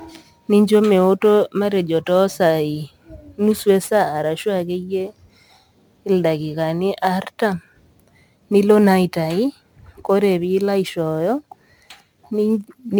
nincho meoto matejo too isaai nusu esaa arashu ake iyie ildakikani artam, nilo naa aitayu, ore ppiilo aishooyo,